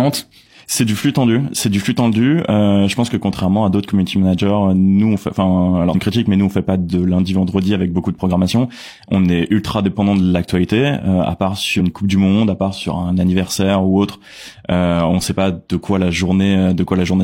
permanente. C'est du flux tendu. C'est du flux tendu. Euh, je pense que contrairement à d'autres community managers, euh, nous, on fait, enfin, alors une critique, mais nous, on fait pas de lundi vendredi avec beaucoup de programmation. On est ultra dépendant de l'actualité. Euh, à part sur une Coupe du Monde, à part sur un anniversaire ou autre, euh, on sait pas de quoi la journée, de quoi la journée